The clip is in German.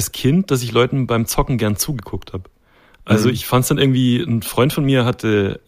als Kind, dass ich Leuten beim Zocken gern zugeguckt habe. Also mhm. ich fand es dann irgendwie, ein Freund von mir hatte,